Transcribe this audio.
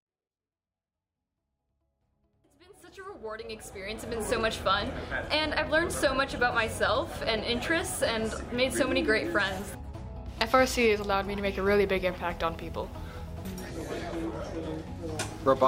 schools. It's been such a rewarding experience, it's been so much fun, and I've learned so much about myself and interests and made so many great friends. FRC has allowed me to make a really big impact on people.